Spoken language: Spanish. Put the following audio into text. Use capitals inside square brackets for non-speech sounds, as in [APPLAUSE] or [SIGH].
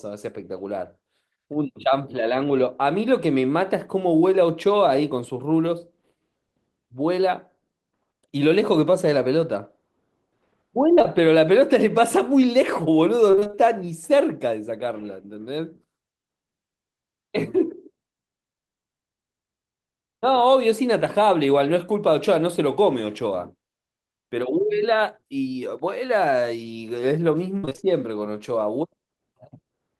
es espectacular. Un chanfle al ángulo. A mí lo que me mata es cómo vuela Ochoa ahí con sus rulos. Vuela y lo lejos que pasa de la pelota. Vuela, pero la pelota le pasa muy lejos, boludo. No está ni cerca de sacarla, ¿entendés? [LAUGHS] No, obvio, es inatajable, igual, no es culpa de Ochoa, no se lo come Ochoa. Pero vuela y vuela y es lo mismo de siempre con Ochoa. Vu-